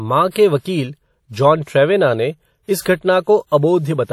माँ के वकील, जॉन ट्रेवेना ने इस घटना को "अबोध्य"